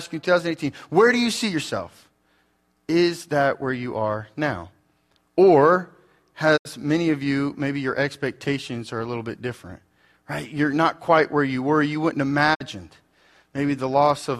you 2018, Where do you see yourself? Is that where you are now? Or has many of you, maybe your expectations are a little bit different, right? You're not quite where you were. You wouldn't imagined maybe the loss of